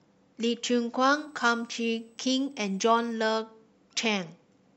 Lee Chin Koon Kum Chee Kin and John Le Cain